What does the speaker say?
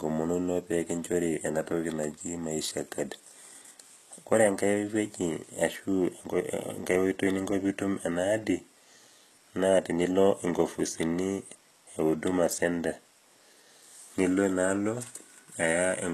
enkomono ino pekinchori enatoki naji maisha card ore enkae wueji ashu enkae oitoi ninko piitum ena adi naa tinilo inkofisini e huduma centre nilo inaalo aya